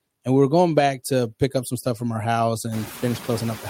and we were going back to pick up some stuff from our house and finish closing up the